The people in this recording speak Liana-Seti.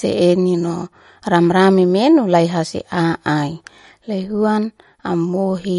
enino ram- rame menu lai'ha sia a'ai, loy huan am muhi